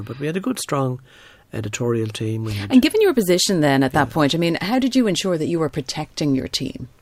but we had a good, strong editorial team. and given your position then at yeah. that point, I mean, how did you ensure that you were protecting your team?